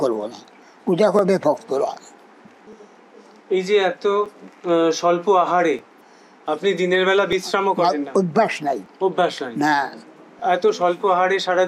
করব না পূজা করবে ভক্তরা এই যে এত স্বল্প আহারে আপনি দিনের বেলা বিশ্রামও করেন না অভ্যাস নাই অভ্যাস নাই না এত স্বল্প আহারে সারাদিন